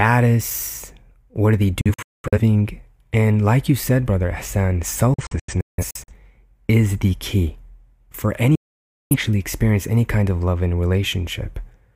status, what do they do for a living, and like you said, Brother Ihsan, selflessness is the key for any actually experience any kind of love in relationship.